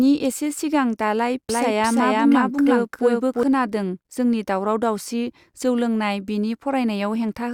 एसे सिगां दालाय फिसाया मा बुंलांखो बयबो खोनादों जोंनि दावराव दावसि जौ लोंनाय बिनि फरायनायाव हेंथा